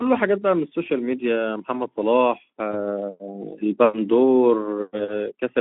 كله حاجات بقى من السوشيال ميديا محمد صلاح آه، البندور آه، كأس